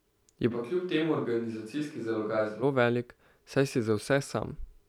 Je pa kljub temu organizacijski zalogaj zelo velik, saj si za vse sam.